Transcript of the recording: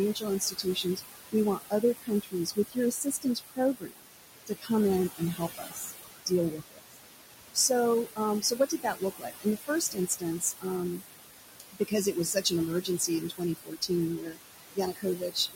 financial institutions, we want other countries with your assistance programs to come in and help us deal with this. So, um, so what did that look like? In the first instance, um, because it was such an emergency in 2014 where Yanukovych,